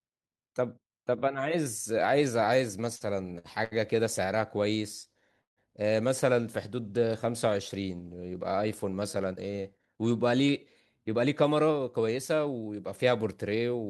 طب طب انا عايز عايز عايز مثلا حاجة كده سعرها كويس آه، مثلا في حدود 25 يبقى ايفون مثلا ايه ويبقى ليه يبقى ليه كاميرا كويسة ويبقى فيها بورتريه